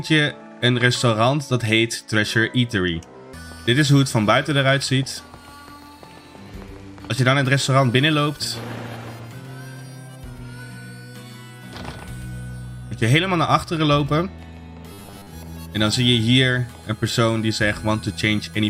je een restaurant dat heet Treasure Eatery. Dit is hoe het van buiten eruit ziet. Als je dan het restaurant binnenloopt... Moet je helemaal naar achteren lopen. En dan zie je hier een persoon die zegt: Want to change any